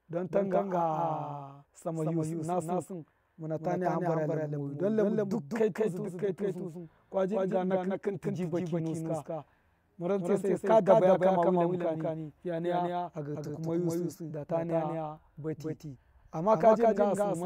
don tangan a samahiyusi ṫna sṫn muna ta naya hamba re iyabṫ moyu, don iyabṫ duk kai tusṫ duk kai tusṫ kwaji dṫga nakṫnkṫn ti jib a ki nusṫ ka, mun rantse sai ka dabaya kama wi iyabṫ ka ni, fiya naya a gṫtṫ kumayusu da ta nay aba ti, amma kaji dṫga a